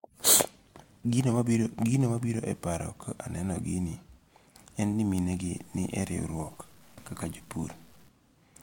Gino mabiro gino mabiro e paro ka aneno gini en ni minegi ni e riuruok kaka jo pur,